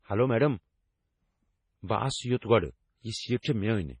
Hello madam, بہٕ آس یوٚت گۄڑٕ۔ یہ سیٖٹ چھےٚ میٛٲنۍ۔